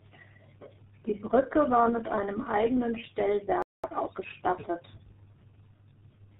Die Brücke war mit einem eigenen Stellwerk ausgestattet.